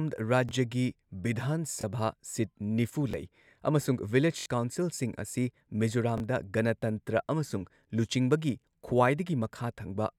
ꯔꯥꯖ꯭ꯌꯒꯤ ꯕꯤꯙꯥꯟ ꯁꯚꯥ ꯁꯤꯠ ꯅꯤꯐꯨ ꯂꯩ ꯑꯃꯁꯨꯡ ꯚꯤꯂꯦꯖ ꯀꯥꯎꯟꯁꯤꯜꯁꯤꯡ ꯑꯁꯤ ꯃꯤꯖꯣꯔꯥꯝꯗ ꯒꯅꯇꯟꯇ꯭ꯔ ꯑꯃꯁꯨꯡ ꯂꯨꯆꯤꯡꯕꯒꯤ ꯈ꯭ꯋꯥꯏꯗꯒꯤ ꯃꯈꯥ ꯊꯪꯕ